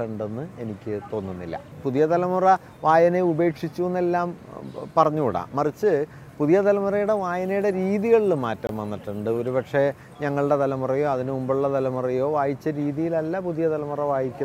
അർത്ഥമുണ്ടെന്ന് എനിക്ക് തോന്നുന്നില്ല പുതിയ തലമുറ വായനയെ ഉപേക്ഷിച്ചു എന്നെല്ലാം പറഞ്ഞുകൂടാ മറിച്ച് പുതിയ തലമുറയുടെ വായനയുടെ രീതികളിൽ മാറ്റം വന്നിട്ടുണ്ട് ഒരുപക്ഷെ ഞങ്ങളുടെ തലമുറയോ അതിനു മുമ്പുള്ള തലമുറയോ വായിച്ച രീതിയിലല്ല പുതിയ തലമുറ വായിക്കുന്നത്